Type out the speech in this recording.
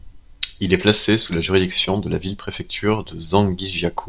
Il est placé sous la juridiction de la ville-préfecture de Zhangjiakou.